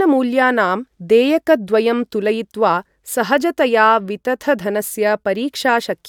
समानमूल्यानां देयकद्वयं तुलयित्वा सहजतया वितथधनस्य परीक्षा शक्या।